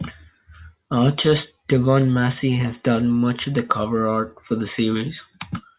Artist Devon Massey has done much of the cover-art for the series.